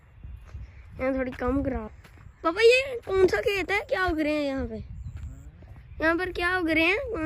यहाँ थोड़ी कम ग्रास पापा ये कौन सा खेत है क्या उग रहे हैं यहाँ पे यहाँ पर क्या उग रहे हैं कौन